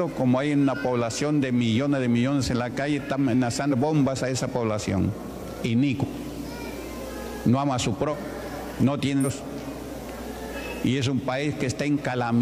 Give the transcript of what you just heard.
como hay una población de millones de millones en la calle, está amenazando bombas a esa población. Inicuo. No ama a su prójimo. No tiene Dios. Y es un país que está en calamidad,